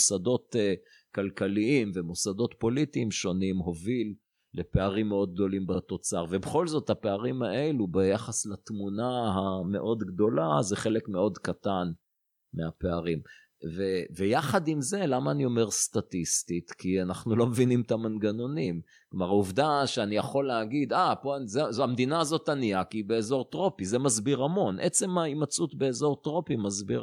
מוסדות אה, כלכליים ומוסדות פוליטיים שונים הוביל לפערים מאוד גדולים בתוצר ובכל זאת הפערים האלו ביחס לתמונה המאוד גדולה זה חלק מאוד קטן מהפערים. ו, ויחד עם זה למה אני אומר סטטיסטית כי אנחנו לא מבינים את המנגנונים כלומר העובדה שאני יכול להגיד אה ah, פה זה, זו המדינה הזאת ענייה כי היא באזור טרופי זה מסביר המון עצם ההימצאות באזור טרופי מסביר